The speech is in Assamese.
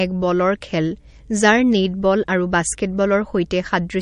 এক বলৰ খেল যাৰ নেটবল আৰু বাস্কেটবলৰ সৈতে সাদৃশ্য